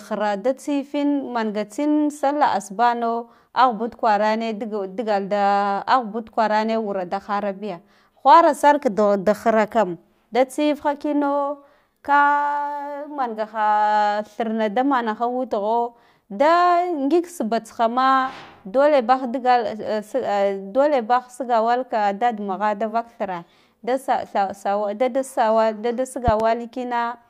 hira da tsiifin manga tsin sallah asbano ahbud kwarane ndig ndigal da ahbud kwarane wara da harabiya whara sar k dihira kam da tsifha kina ka mangaha thirna da nanaho an witigho da ngik sba tsihama dole bah ndigal a as a dale sigawal ka dadd mu gha da vak thira da tha sawal dadda sigawal kina